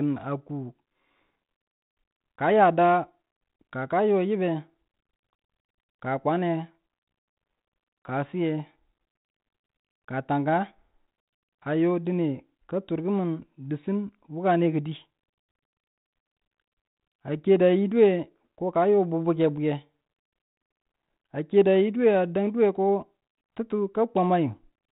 ki̱n a kuu, ka yada ka kayo yibbe ka kwanne, ka siye, ka tanka, ayo dine ka tur kimi disin wukane ki̱dii ake da yiduwe ko ka bubbuke bwiye ake da yiduye ada̱duwe ko ti̱tti ka kwa̱mmayi